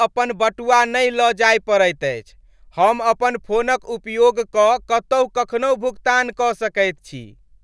अपन बटुआ नहि लऽ जाय पड़ैत अछि। हम अपन फोनक उपयोग कऽ कतहु कखनहु भुगतान कऽ सकैत छी।